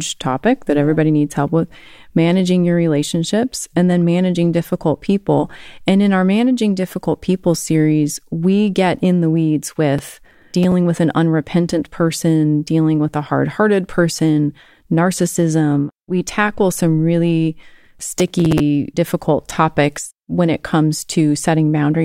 topic that everybody needs help with, managing your relationships, and then managing difficult people. And in our Managing Difficult People series, we get in the weeds with dealing with an unrepentant person, dealing with a hard hearted person, narcissism. We tackle some really sticky, difficult topics when it comes to setting boundaries